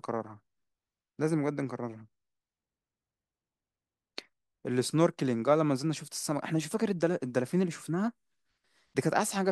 نكررها لازم بجد نكررها السنوركلينج اه لما نزلنا شفت السمك احنا شوف فاكر الدل... الدلافين اللي شفناها دي كانت أحسن حاجة